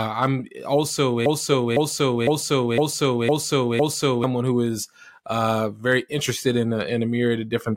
uh, I'm also someone who is uh, very interested in a, in a myriad of different